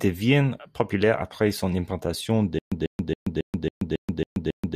devint populaire après son importation de